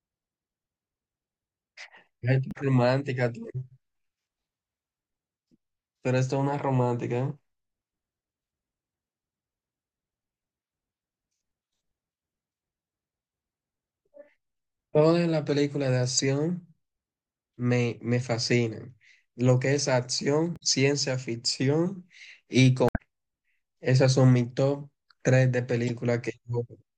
Ay, tú, romántica, tú. Pero esto es una romántica. ¿eh? Todas las películas de acción me, me fascinan. Lo que es acción, ciencia ficción y Esas son mis top tres de películas que yo